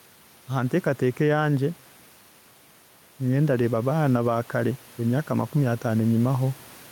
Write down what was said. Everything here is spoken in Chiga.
Hanteekateeka eyangye, nyowe ndareeba abaana ba kare emyaaka makumi ataano enyimaho